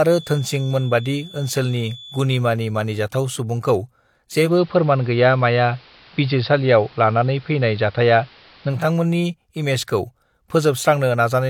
आरो धोनसिं मोनबादि ओन्सोलनि गुनिमानि मानिजाथाव सुबुंखौ जेबो फोरमान गैया माया बिसारसालियाव लानानै फैनाय जाथाया बिथांमोननि इमेजखौ फोजोबस्त्रांनो नाजानायनि